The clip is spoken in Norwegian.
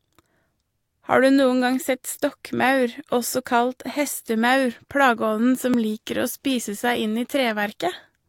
Har du noen gang sett stokkmaur, også kalt hestemaur, plageånden som liker å spise seg inn i treverket?